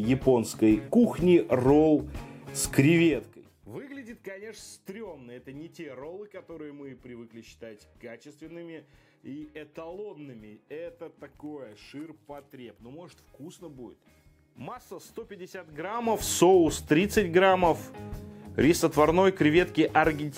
японской кухни, ролл с креветкой. Выглядит, конечно, стрёмно. Это не те роллы, которые мы привыкли считать качественными и эталонными. Это такое ширпотреб. Ну, может, вкусно будет. Масса 150 граммов, соус 30 граммов, рис отварной, креветки аргентинские